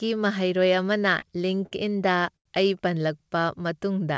ꯃꯍꯩꯔꯣꯏ ꯑꯃꯅ ꯂꯤꯡꯛꯏꯟꯗ ꯑꯩ ꯄꯟꯂꯛꯄ ꯃꯇꯨꯡꯗ